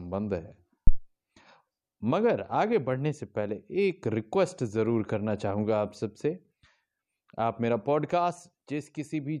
संबंध है मगर आगे बढ़ने से पहले एक रिक्वेस्ट ज़रूर करना चाहूंगा आप सबसे आप मेरा पॉडकास्ट जिस किसी भी